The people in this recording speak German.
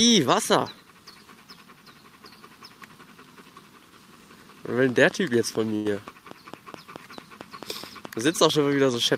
I Wasser. Was will denn der Typ jetzt von mir? Da sitzt auch schon wieder so Shep